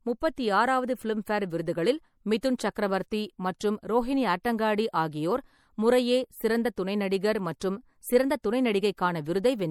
முப்பத்தி ஆறாவது ஃபிலிம்பேர் விருதுகளில், மிதுன் சக்ரவர்த்தி மற்றும் ரோஹினி ஹட்டாங்கடி ஆகியோர் முறையே சிறந்த துணை நடிகர் மற்றும் சிறந்த துணை நடிகைக்கான விருதை